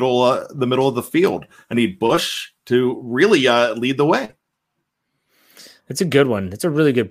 middle uh, the middle of the field. I need Bush to really uh, lead the way. That's a good one. That's a really good